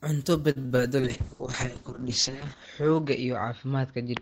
Cunto badbaado leh waxay kordhisaa xoogga iyo caafimaadka jidhka.